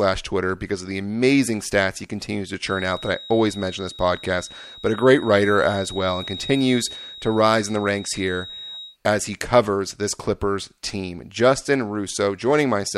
slash Twitter because of the amazing stats he continues to churn out that I always mention this podcast, but a great writer as well and continues to rise in the ranks here as he covers this Clippers team. Justin Russo joining myself